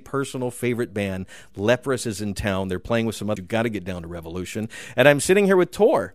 personal favorite band, Leprous is in town. They're playing with some other You've got to get down to Revolution. And I'm sitting here with Tor,